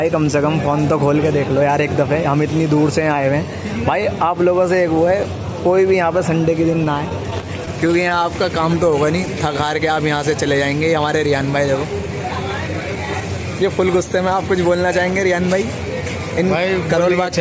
भाई कम से कम फ़ोन तो खोल के देख लो यार एक दफ़े हम इतनी दूर से आए हुए हैं भाई आप लोगों से एक वो है कोई भी यहाँ पर संडे के दिन ना आए क्योंकि यहाँ आपका काम तो होगा नहीं थक हार के आप यहाँ से चले जाएंगे हमारे रियान भाई देखो ये फुल गुस्से में आप कुछ बोलना चाहेंगे रियान भाई इन करोल बाग